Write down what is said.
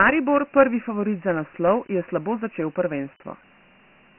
Maribor, prvi favorit za naslov, je slabo začel prvenstvo.